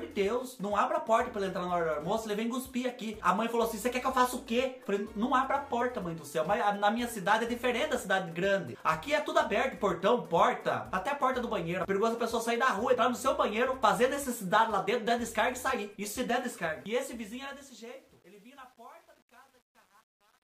de Deus, não abra a porta pra ele entrar na hora do almoço, ele vem cuspir aqui. A mãe falou assim, você quer que eu faça o quê? Eu falei, não abra a porta, mãe do céu. Mas na minha cidade é diferente da cidade grande. Aqui é tudo aberto, portão, porta, até a porta do banheiro. É perigoso a pessoa sair da rua, entrar no seu banheiro, fazer necessidade lá dentro, der descarga e sair. Isso se der descarga. E esse vizinho era desse jeito. Ele vinha na porta de casa escarrar. Ai, meu